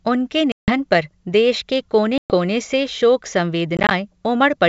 उनके निधन पर देश के कोने कोने से शोक संवेदनाएँ उमड़